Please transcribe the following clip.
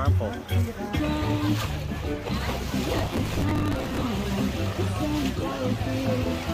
harmful.